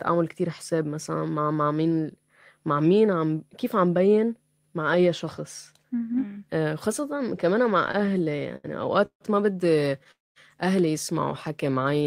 اعمل كتير حساب مثلا مع مع مين مع مين عم كيف عم بين مع اي شخص آه، خاصة كمان مع أهلي يعني أوقات ما بدي أهلي يسمعوا حكي معين